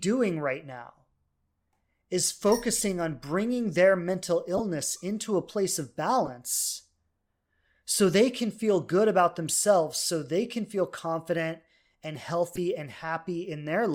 doing right now is focusing on bringing their mental illness into a place of balance so they can feel good about themselves, so they can feel confident and healthy and happy in their